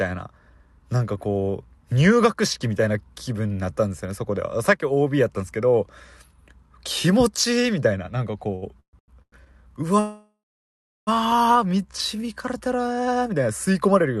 たいな。なんかこう、入学式みたいな気分になったんですよね、そこでは。さっき OB やったんですけど、気持ちいいみたいな。なんかこう、うわー、導かれたらーみたいな、吸い込まれるよ